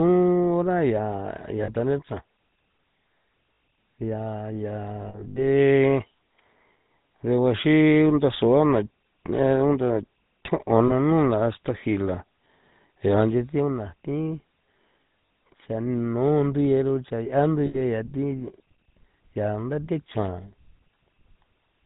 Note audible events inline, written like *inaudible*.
hora ya ya thare chan ya ya nthe degua xi nda sugua na *unintelligible* thjon 'on na nu la hasta jii la ya nchetsiu na thi chan nu nthu yero cha 'ia ndu ye ya thi ya nda te chan. *noise*